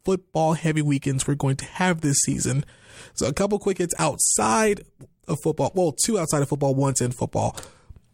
football heavy weekends we're going to have this season. So a couple quick hits outside of football, well, two outside of football, one's in football.